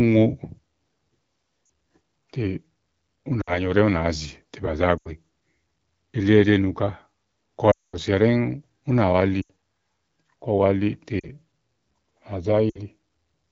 ùni ŋò ùni zi àfɛ̀ té bà zà agbeEli enu kà kàyi bɔsìà ù nà wa li tè ànà zà yili.